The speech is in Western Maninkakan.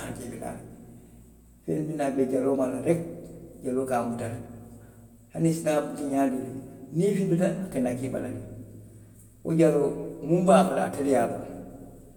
harijee bi naa la le feŋ bi naa, a be jaloo maa reki. jaloo ka a muta le. hani i si naa ke ňaadii le. niň i i fitifita, a ka naki i bala le. Wo jaloo, miŋ be a bala, ate le ye a loŋ.